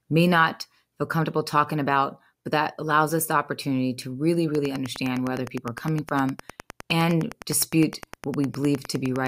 may not feel comfortable talking about, but that allows us the opportunity to really, really understand where other people are coming from and dispute what we believe to be right